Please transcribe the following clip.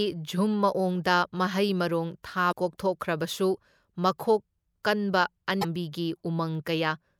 ꯓꯨꯝ ꯃꯋꯣꯡꯗ ꯃꯍꯩ ꯃꯔꯣꯡ ꯊꯥꯕꯒꯤꯗꯃꯛ ꯀꯣꯛꯊꯣꯛꯈ꯭ꯔꯕꯁꯨ, ꯃꯈꯣꯛ ꯀꯟꯕ ꯑꯅꯦꯝꯕ ꯄꯥꯝꯕꯤꯒꯤ ꯎꯃꯪ ꯀꯌꯥ,